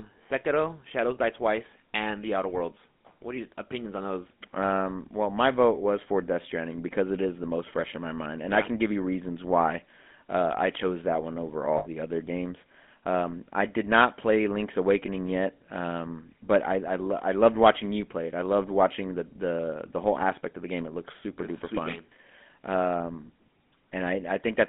Sekiro, Shadows Die Twice, and The Outer Worlds. What are your opinions on those? Um, well, my vote was for Death Stranding because it is the most fresh in my mind, and yeah. I can give you reasons why uh, I chose that one over all the other games. Um, I did not play Link's Awakening yet, um, but I I, lo- I, loved watching you play it. I loved watching the, the the whole aspect of the game. It looks super it's duper fun. Game. Um, and I, I think that's